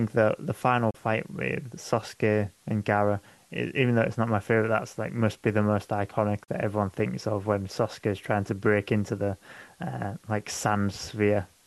that the final fight with Sasuke and Gaara, e- even though it's not my favorite, that's like must be the most iconic that everyone thinks of when Sasuke is trying to break into the uh, like sand sphere